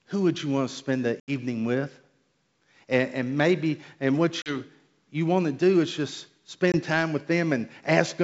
who would you want to spend the evening with? And, and maybe, and what you want to do is just spend time with them and ask